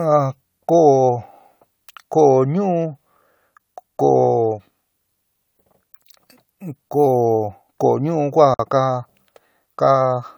Ko'o ko'o ñu'u ko'o ko'o ko'o ñu'u ka